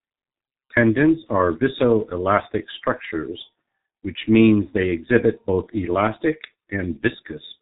Tendons are viscoelastic structures, which means they exhibit both elastic and viscous